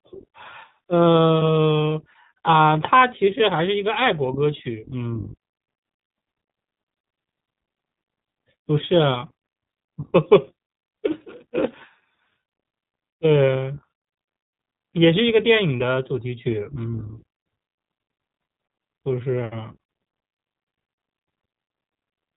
嗯，呃啊，它其实还是一个爱国歌曲。嗯，不是，呃，也是一个电影的主题曲。嗯，不是，